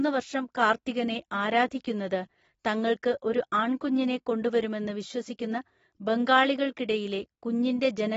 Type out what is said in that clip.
വർഷം കാർത്തികനെ ആരാധിക്കുന്നത്, തങ്ങൾക്ക് ഒരു ആൺകുഞ്ഞിനെ കൊണ്ടുവരുമെന്ന് വിശ്വസിക്കുന്ന ബംഗാളികൾക്കിടയിലെ, കുഞ്ഞിൻ്റെ